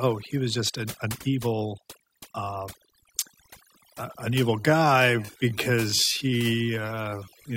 oh he was just an, an evil uh, an evil guy because he uh, you